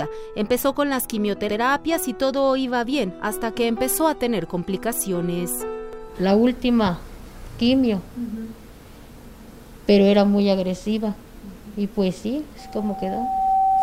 Empezó con las quimioterapias y todo iba bien hasta que empezó a tener complicaciones. La última quimio, pero era muy agresiva y pues sí, es como quedó.